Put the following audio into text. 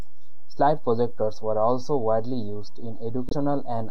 Slide projectors were also widely used in educational and